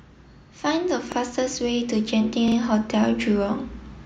find the fastest way to Genting Hotel Jurong